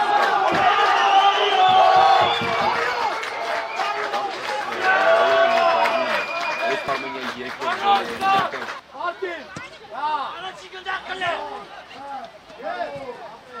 Արմենիա երկու գոլի դակը։ Արտին։ Հա։ Առաջի գնդակը լե։